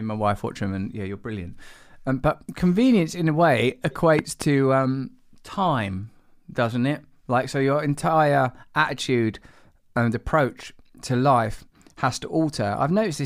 and my wife watch them, and yeah, you're brilliant. Um, but convenience, in a way, equates to um, time, doesn't it? Like, so your entire attitude and approach to life has to alter. I've noticed this